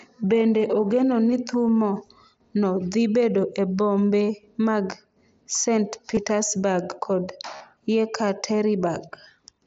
Bende ogeno ni thumo no dhi bedo e bombe mag St Petersburg kod Yekaterinburg.